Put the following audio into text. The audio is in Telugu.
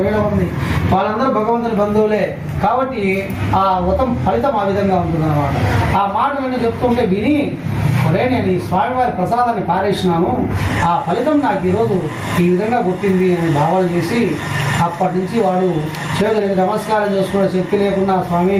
వేల మంది వాళ్ళందరూ భగవంతుని బంధువులే కాబట్టి ఆ వ్రతం ఫలితం ఆ విధంగా ఉంటుంది అనమాట ఆ మాటలన్నీ చెప్తుంటే విని అరే నేను ఈ స్వామివారి ప్రసాదాన్ని పారేసినాను ఆ ఫలితం నాకు ఈరోజు ఈ విధంగా కొట్టింది అని భావన చేసి అప్పటి నుంచి వాడు చేతులకు నమస్కారం చేసుకునే శక్తి లేకుండా స్వామి